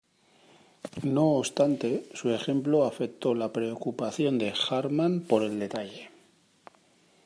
No obstante su ejemplo afectó la preocupación de Hartmann por el detalle.